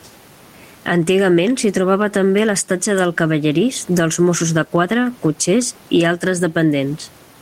Antigament s'hi trobava també l'estatge del cavallerís, dels mossos de quadra, cotxers i altres dependents.